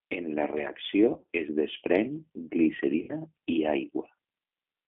En la reacció es desprèn glicerina i aigua.